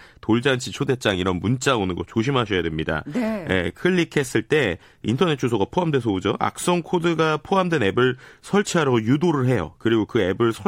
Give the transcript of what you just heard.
돌잔치 초대장 이런 문자 오는 거 조심하셔야 됩니다. 네. 네 클릭했을 때 인터넷 주소가 포함돼서 오죠. 악성 코드가 포함된 앱을 설치하러 유도를 해요. 그리고 그 앱을